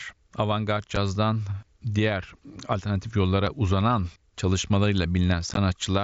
avantgard cazdan diğer alternatif yollara uzanan çalışmalarıyla bilinen sanatçılar